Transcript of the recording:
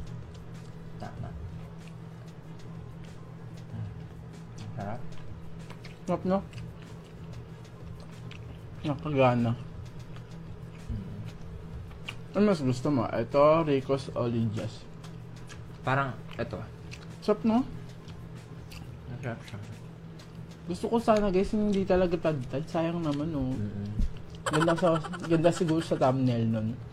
Tama. Harap. Mm. Harap, no? Nakagana. Mm. Ano mas gusto mo? Ito, Rico's o Parang, ito. Sarap, no? Masarap siya. Gusto ko sana guys, hindi talaga tadtad. Sayang naman, no. Oh. Mm-hmm. Ganda, sa, ganda siguro sa thumbnail nun.